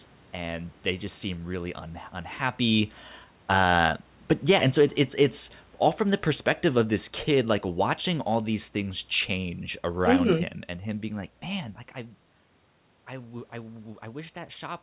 and they just seem really un- unhappy uh, but yeah and so it, it's it's all from the perspective of this kid, like watching all these things change around mm-hmm. him and him being like, man, like I, I, w- I, w- I wish that shop